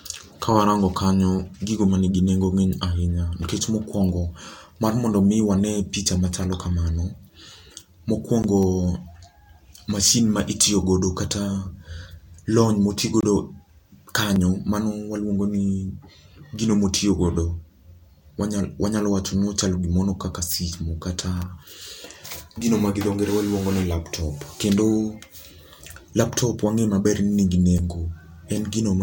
Kawarango kanyo, gigo ma nigi nengo ng'eny ahinya nikech mokwongo mar mondo mi wane picha machalo kamano, mokwongo mashin ma itiyo godo kata lony moti godo kanyo, mano waluongo ni gino motiyo godo. Wanya wanyalo wacho nochalo gi mono kaka simu kata gino ma gi dho ngere waluongo ni laptop kendo, laptop wang'e maber ni nigi nengo. En gino